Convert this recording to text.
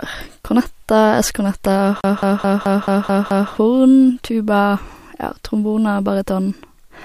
kornetter, ess-kornetter, horn, tuba, ja, tromboner, baryton,